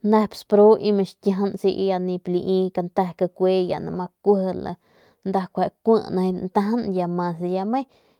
Nep sparu iba ckiajan ya nip lii kante cakui ya no ma kueje nda ntajan ya mas ya me